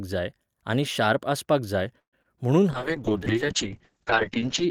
जाय, आनी शार्प आसपाक जाय, म्हुणून हांवें गोदरेजाची, कार्टिनची